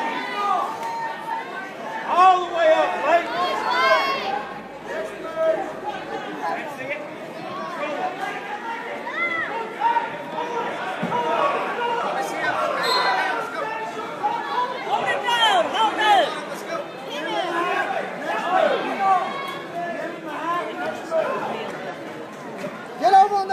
him all the way up, right? see it.